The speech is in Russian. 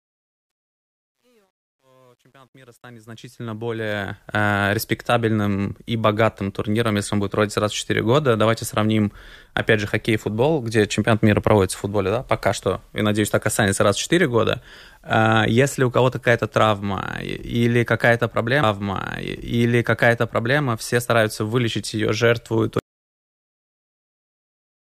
Хоккею, конечно, хоккею. хоккею. Я думаю, что чемпионат мира станет значительно более э, респектабельным и богатым турниром, если он будет проводиться раз в 4 года. Давайте сравним, опять же, хоккей и футбол, где чемпионат мира проводится в футболе, да, пока что, и, надеюсь, так останется раз в 4 года. Э, если у кого-то какая-то травма или какая-то проблема, все стараются вылечить ее, жертвуют